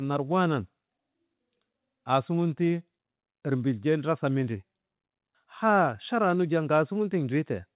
nar waanan, aasuŋun ti ermbil jee ndrasa mindri haa charaanu jaa ŋaasuŋun tiŋ ndriteenu,